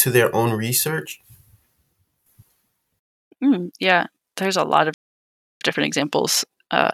to their own research mm, yeah there's a lot of different examples. Uh,